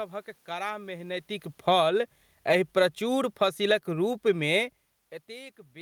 सभक कड़ा मेहनतिक फल एहि प्रचुर फसिलक रूपमे एतेक